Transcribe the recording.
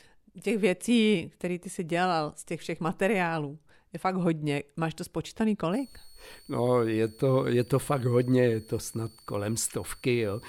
Těch věcí, které ty si dělal, z těch všech materiálů, je fakt hodně. Máš to spočítaný kolik? No, je to, je to fakt hodně, je to snad kolem stovky. Jo.